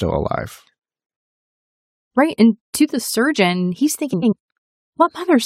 still alive? Right. And to the surgeon, he's thinking, what mother